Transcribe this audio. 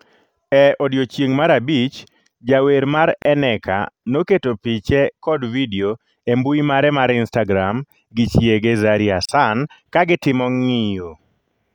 E odiechieng' mar abich, jawer mar Eneka noketo piche kod vidio e mbui mare mar instagram gi chiege Zari Hassan ka gitimo ng'iyo.